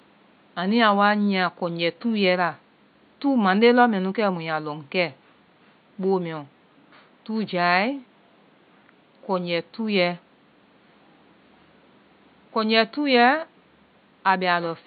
anuyaa wa nyia kɔnjɛ tuuyɛ la. tuu mande lɔ mɛnu kɛ muyaa lɔn kɛ boo mɛɛ lɔ ke, boo mɛɛ lɔ. tuu jaae, kɔnjɛ tuuyɛ, kɔnjɛ tuuyɛ, a bɛ a lɔ